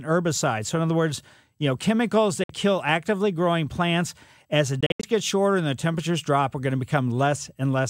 herbicides. So, in other words, you know, chemicals that kill actively growing plants as the days get shorter and the temperatures drop are going to become less and less